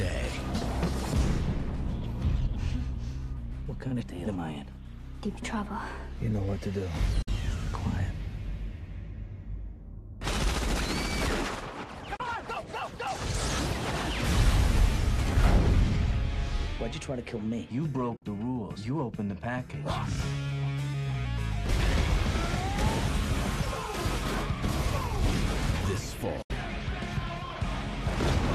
kind of state am I in? Deep trouble. You know what to do. Quiet. Come on, go, go, go! Why'd you try to kill me? You broke the rules. You opened the package. Ross. This fall,